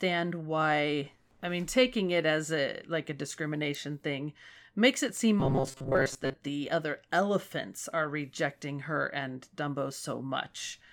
why. I mean, taking it as a like a discrimination thing makes it seem almost worse that the other elephants are rejecting her and Dumbo so much.